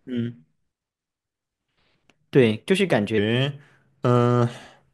对，就是感觉。嗯，